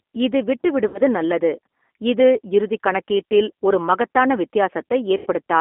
இது விட்டுவிடுவது நல்லது; இது இறுதி கணக்கீட்டில் ஒரு மகத்தான வித்தியாசத்தை ஏற்படுத்தாது.